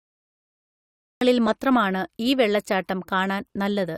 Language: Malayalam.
മാത്രമാണ് ഈ വെള്ളച്ചാട്ടം കാണാൻ നല്ലത്.